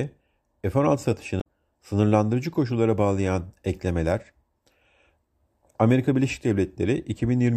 F-16 satışını sınırlandırıcı koşullara bağlayan eklemeler, Amerika Birleşik Devletleri 2023